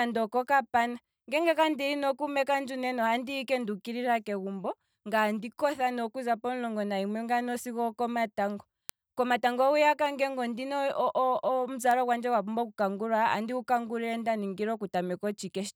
nande oko kapana, nge kandili nookuume kandje andihi ike nduu kilila kegumbo, andi kotha ne okuza pomulongo nahimwe mpeya sigo okomatango, komatango hwiya ngeenge ondina omuzalo gwandje gwa pumbwa oku kangulwa, andigu kangula nda ningila otshiike shi